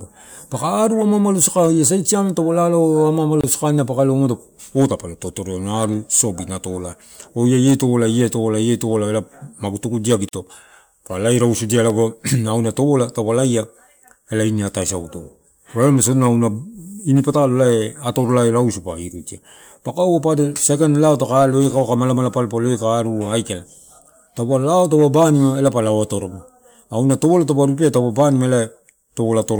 paka aru ama-ama lo saka. Ia sai siam taupe lalaeu au ama amalo sakana pakalo, ota palo totorueu auana aru sosobi natolai. Oh ia ia topolola ia topolola ia topola, elae magu tugudi a gito. Pa lai rausudia re auna topola taupe laia ela ine ataesauto. Raremai sonaina ini patalo ela atorolai lau supa iritia, pakaua pado saikain lao takau alo kaka mala mala palopalo, eh kai ari, ua, aikala. Taupa lao, taupe banima ela pa lauatoro, auna topola tau rupea, taupe pe baniama touala toroai